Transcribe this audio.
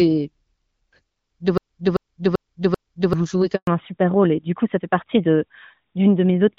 des, de votre jouez quand même un super rôle, et du coup, ça fait partie de d'une de mes autres